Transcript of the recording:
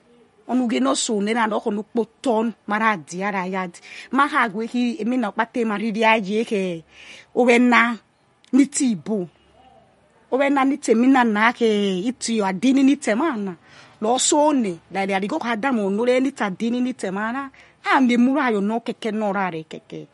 or nu ughie nor so neh ra rukḣi oni ukpotor na ra dia ra yeh and ma khawe khi emina rokpate mararivia ye khe khei owena nitsi igbo owena nitseh emi nana khe itse adini nitsema na ror otsoneh arigho okhada moni ore nitsi adini nitse ma rah amiemurayour nor keke nor ra re ke ke